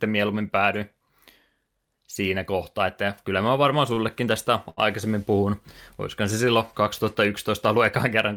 mieluummin päädyin siinä kohtaa, että kyllä mä varmaan sullekin tästä aikaisemmin puhun. Olisikohan se silloin 2011 ollut ekaan kerran, kun mainitsin